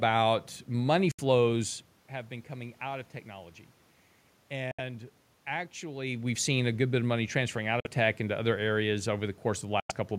about money flows have been coming out of technology. And actually, we've seen a good bit of money transferring out tech into other areas over the course of the last couple of